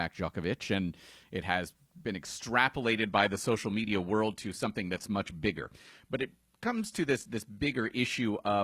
Djokovic, and it has been extrapolated by the social media world to something that's much bigger. But it comes to this this bigger issue of